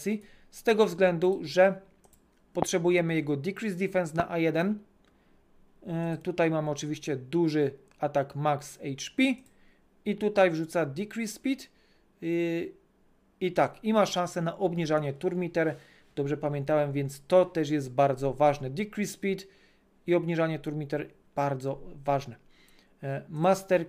Z tego względu, że potrzebujemy jego decrease defense na A1. Yy, e, tutaj mamy oczywiście duży atak max HP i tutaj wrzuca decrease speed yy, i tak, i ma szansę na obniżanie turmiter. Dobrze pamiętałem, więc to też jest bardzo ważne. Decrease speed i obniżanie turmiter bardzo ważne. E, masterki